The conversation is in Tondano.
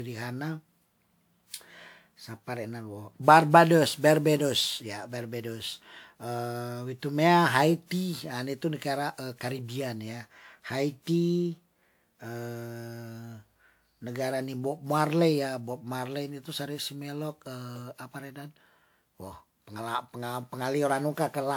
riliana, sapa re nan wo barbades- berbedoz ya berbedoz wi tumea haiti nitun kara karibian ya. Haiti negara ni bob marley ya bob marley nitu sa ri simelok re dan wo pengaliora nuka ke